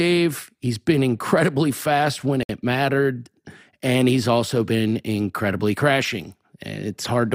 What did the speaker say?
Dave. He's been incredibly fast when it mattered, and he's also been incredibly crashing. It's hard to